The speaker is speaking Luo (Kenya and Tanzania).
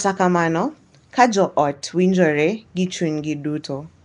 kamano, ka jo ot winjore gi chunygi duto, .